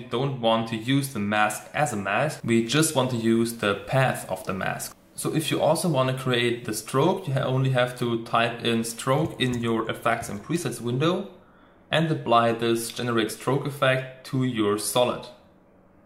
don't want to use the mask as a mask. We just want to use the path of the mask. So if you also want to create the stroke, you only have to type in stroke in your effects and presets window and apply this generate stroke effect to your solid.